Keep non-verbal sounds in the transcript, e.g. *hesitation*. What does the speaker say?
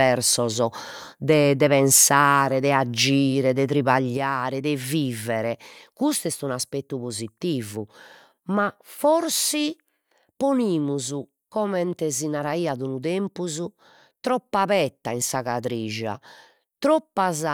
diversos *hesitation* de pensare, de aggire, de tribagliare, de vivere, custu est un'aspettu positivu, ma forsi ponimus comente si naraiat unu tempus troppa petta in sa *unintelligible* troppas